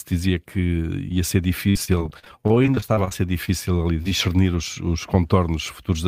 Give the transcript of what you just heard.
dizia que ia ser difícil, ou ainda estava a ser difícil ali, discernir os, os contornos futuros da